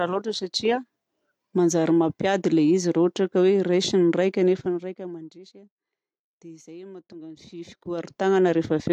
loatra satria manjary mampiady ilay izy. Raha ohatra ka hoe resy ny iraika nefa ny iraika mandresy dia izay no mahatonga ny fikorontana refaveo.